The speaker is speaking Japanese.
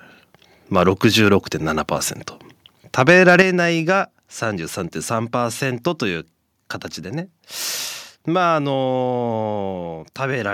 まあ、66.7%食べられないが33.3%という形でねまああのー、食べら